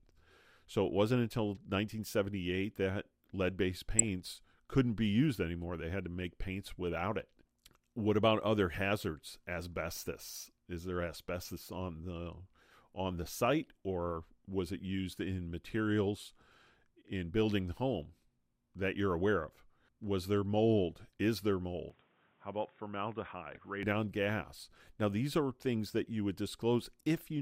So it wasn't until 1978 that lead-based paints couldn't be used anymore. They had to make paints without it. What about other hazards? Asbestos. Is there asbestos on the on the site or was it used in materials in building the home that you're aware of? Was there mold? Is there mold? How about formaldehyde, radon gas? Now, these are things that you would disclose if you